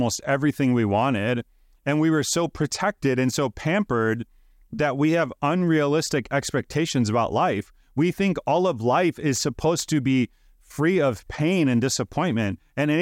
almost everything we wanted, and we were so protected and so pampered that we have unrealistic expectations about life. We think all of life is supposed to be free of pain and disappointment. And